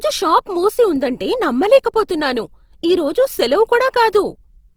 Shop మూసి ఉందంటే నమ్మలేకపోతున్నాను! ఈరోజు సెలవు కూడా కాదు.